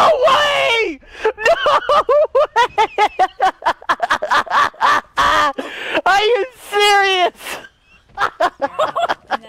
way! No way! Are you serious? Are